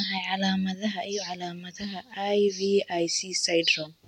maxay calaamadaha iyo calaamadaha IVIC syndrome?